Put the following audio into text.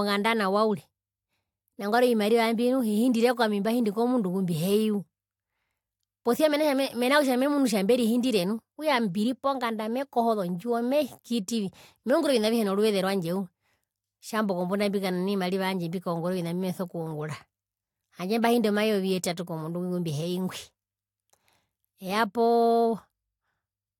ponganda nawa uri nangwari ovimariva mbi nu hihindire kwami mbahindi komundu ngumbiheii uriri posia mena kutja memunu kutja mberihindire nu okutja mbiri ponganda mekoho zondjiwo metjitivi meungura ovina avihe noruveze rwandje uriri tjambo kombunda mbikanane ovimariva vyandje mbikaungure ovina mbimeso kungura handje mbahindi omayovi yetatu komundu ngwi ngumbiheii ngwi eya poo